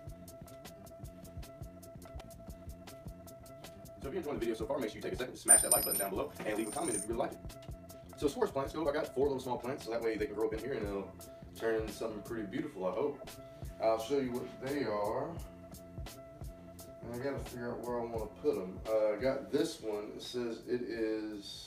So if you're enjoying the video so far, make sure you take a second to smash that like button down below and leave a comment if you really like it. So as far as plants go, I got four little small plants so that way they can grow up in here and it will turn into something pretty beautiful, I hope. I'll show you what they are. And I gotta figure out where I wanna put them. Uh, I got this one, it says it is